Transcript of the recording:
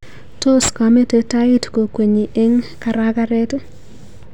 Tos kamete tait kokwenyi eng karakaret?